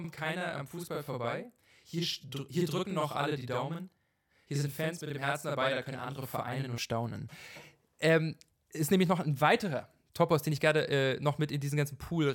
keiner am Fußball vorbei. Hier, hier drücken noch alle die Daumen. Hier sind Fans mit dem Herzen dabei, da können andere Vereine nur staunen. Ähm, ist nämlich noch ein weiterer Topos, den ich gerade äh, noch mit in diesen ganzen Pool